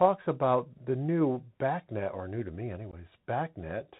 talks about the new BACnet, or new to me anyways, BACnet